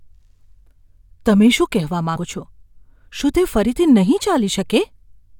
તમે શું કહેવા માગો છો? શું તે ફરીથી નહીં ચાલી શકે?